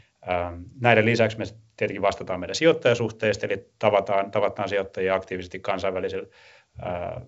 Ää, näiden lisäksi me tietenkin vastataan meidän sijoittajasuhteista, eli tavataan, tavataan sijoittajia aktiivisesti kansainvälisellä, ää,